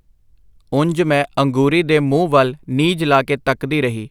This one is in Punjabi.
ਉਂਜ ਮੈਂ ਅੰਗੂਰੀ ਦੇ ਮੂੰਹ ਵੱਲ ਨੀਝ ਲਾ ਕੇ ਤੱਕਦੀ ਰਹੀ.